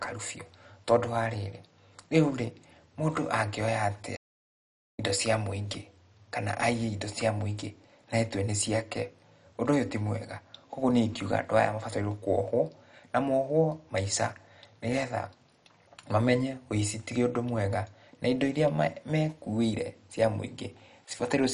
biũ, tondũ wa rĩrĩ, rĩu-rĩ, mũndũ angĩoya atĩa, indo cia mũingĩ, kana aiye indo cia mũingĩ, na nĩtũĩ nĩciake. Ũndũ ũyũ ti mwega, kuoguo niĩ ingĩuga andũ aya mabataire kuohũo, na mohũo maica, nĩgetha mamenye wĩici ti ũndũ mwega, na indo iria mekuwire cia mũingĩ, cibatairio